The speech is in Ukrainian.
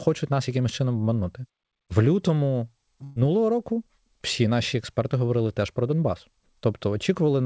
хочуть нас якимось чином обманути. В лютому минулого року всі наші експерти говорили теж про Донбас. Тобто очікували